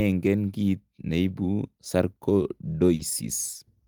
nengen kiit neibu sarcoidosis